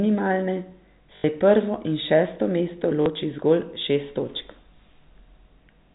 minimalne, saj prvo in šesto mesto loči zgolj šest točk.